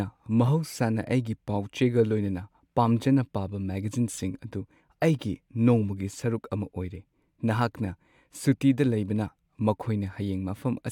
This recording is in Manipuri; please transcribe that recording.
ꯃꯍꯧꯁꯥꯅ ꯑꯩꯒꯤ ꯄꯥꯎ-ꯆꯦꯒ ꯂꯣꯏꯅꯅ ꯄꯥꯝꯖꯅ ꯄꯥꯕ ꯃꯦꯒꯥꯖꯤꯟꯁꯤꯡ ꯑꯗꯨ ꯑꯩꯒꯤ ꯅꯣꯡꯃꯒꯤ ꯁꯔꯨꯛ ꯑꯃ ꯑꯣꯏꯔꯦ꯫ ꯅꯍꯥꯛꯅ ꯁꯨꯇꯤꯗ ꯂꯩꯕꯅ ꯃꯈꯣꯏꯅ ꯍꯌꯦꯡ ꯃꯐꯝ